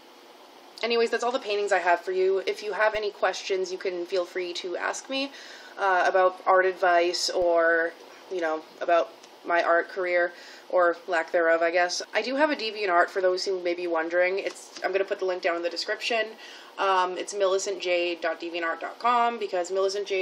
anyways, that's all the paintings I have for you. If you have any questions, you can feel free to ask me uh, about art advice or, you know, about my art career or lack thereof, I guess. I do have a DeviantArt for those who may be wondering. It's I'm going to put the link down in the description. Um, it's millicentjade.deviantart.com because Millicent Jade